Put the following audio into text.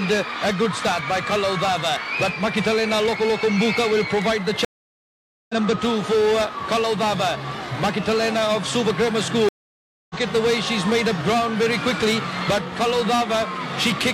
uh, a good start by Kaloucava. But Makitalena Lokolokumbuka will provide the challenge number two for uh, Kaloucava. Makitalena of Suva Grammar School, look at the way she's made up ground very quickly, but Kaloucava, she kicks